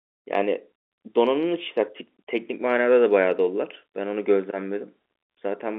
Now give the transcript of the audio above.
yani donanımlı kişiler tik- teknik manada da bayağı dolular. Ben onu gözlemledim. Zaten